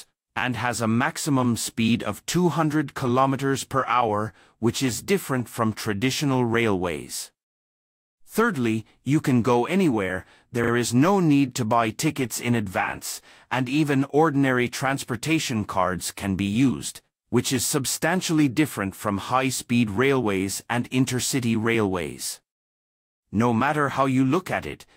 and has a maximum speed of 200 kilometers per hour, which is different from traditional railways. Thirdly, you can go anywhere, there is no need to buy tickets in advance, and even ordinary transportation cards can be used, which is substantially different from high-speed railways and intercity railways. No matter how you look at it,